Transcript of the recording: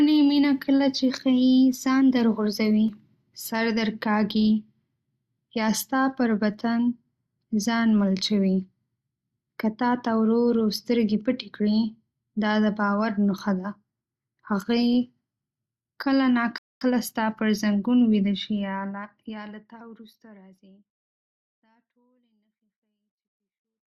مینه کله چې ښيي ځان درغورځوي، سر درکاږي، یا ستا پر بدن ځان ملچوي. که تا ته ورو ورو سترګې پټې کړي، دا د باور نښه ده. هغې کله ناکله ستا پر زنګون ویده شي، یا له یا له تا وروسته راځي. دا ټولې نښې ښيي چې پیشو